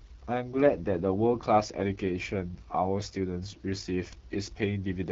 I am glad that the world class education our students receive is paying